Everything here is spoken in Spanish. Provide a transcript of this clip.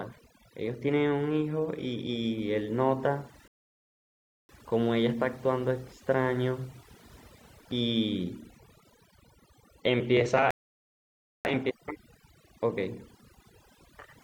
Ellos tienen un hijo y, y él nota como ella está actuando extraño y empieza, empieza, ok,